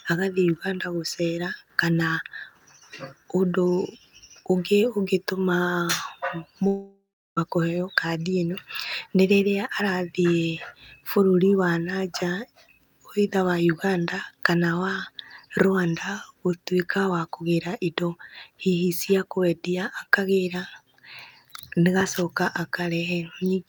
agathiĩ Uganda gũcera, kana ũndũ ũngĩ ũngĩtũma wa kũheo kandi ĩno nĩ rĩrĩa arathiĩ bũrũri wa na nja either wa Uganda kana wa Rwanda gũtuĩka wa kũgĩra indo hihi cia kwendia akagĩra agacoka akareherwo. Ningĩ